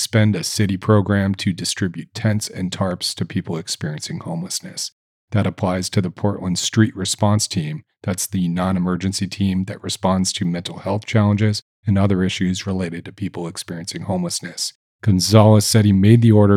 suspend a city program to distribute tents and tarps to people experiencing homelessness. That applies to the Portland Street Response Team. That's the non emergency team that responds to mental health challenges and other issues related to people experiencing homelessness. Gonzalez said he made the order